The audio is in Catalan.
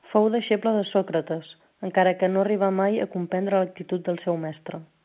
Fou deixeble de Sòcrates, encara que no arribà mai a comprendre l'actitud del seu mestre.